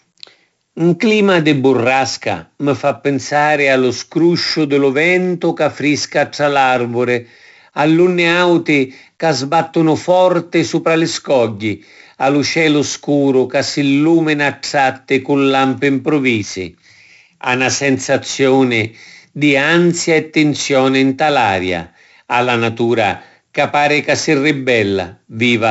‘N clima di burrasca mi fa pinsari a lu scrusciu di lu ventu ca frisca tra l’arvuli, all’unni auti ca sbattunu forti supra li scogli, a lu celu scuru ca s’illumina a tratti cu lampi mpruvisi, a na sensazioni di ansia e tinsioni nta l’aria, a la natura ca pari ca si ribella, viva